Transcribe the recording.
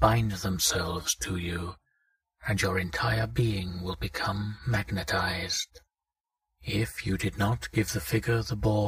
bind themselves to you, and your entire being will become magnetized. If you did not give the figure the